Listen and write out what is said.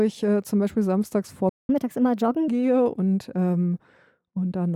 ich äh, zum Beispiel samstags vormittags immer joggen gehe und ähm, und dann